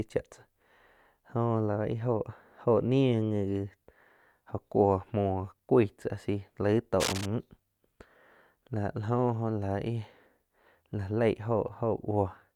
cha tzá joh la ba íh jóh oh ní nji gi o cuo muoh cuih tzá asi laig toóh muh la jo ih la jalei jo buoh